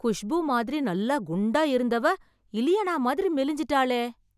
குஷ்பூ மாதிரி நல்லா குண்டா இருந்தவ, இலியானா மாதிரி மெலிஞ்சிட்டாளே...